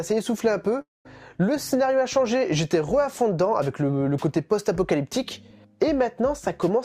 s'est essoufflé un peu, le scénario a changé, j'étais re à fond dedans avec le, côté post-apocalyptique. Et maintenant, ça commence